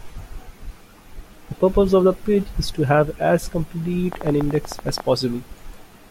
The purpose of the page is to have as complete an index as possible.